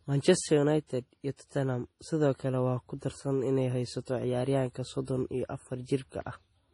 Manchester United iyo Tottenham sidoo kale waa ku dardaaran inay haysato ciyaaryahanka sodon iyo afar jirka ah.